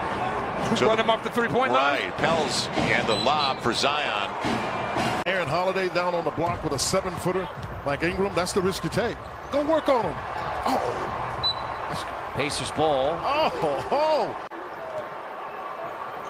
So Run him up the three-point right, line. Pels and the lob for Zion. Aaron Holiday down on the block with a seven-footer like Ingram. That's the risk you take. Go work on him. Oh. Pacers ball. Oh, oh.